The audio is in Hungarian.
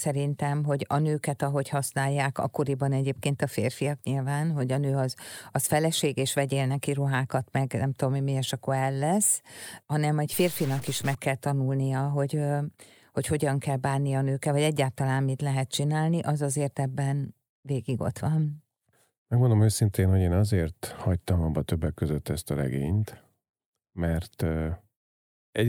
szerintem, hogy a nőket, ahogy használják, akkoriban egyébként a férfiak nyilván, hogy a nő az, az feleség, és vegyél neki ruhákat, meg nem tudom, mi, és akkor el lesz, hanem egy férfinak is meg kell tanulnia, hogy, hogy hogyan kell bánni a nőkkel, vagy egyáltalán mit lehet csinálni, az azért ebben végig ott van. Megmondom őszintén, hogy én azért hagytam abba többek között ezt a regényt, mert